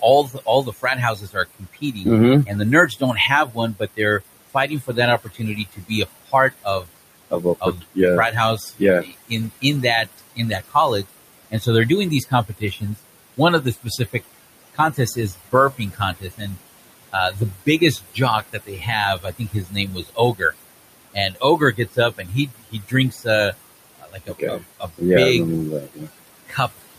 all the, all the frat houses are competing mm-hmm. and the nerds don't have one but they're fighting for that opportunity to be a part of of a of yeah. frat house yeah. in in that in that college and so they're doing these competitions one of the specific contests is burping contest and uh, the biggest jock that they have. I think his name was Ogre, and Ogre gets up and he he drinks uh, uh, a, like a okay. a, a yeah, big that, yeah. cup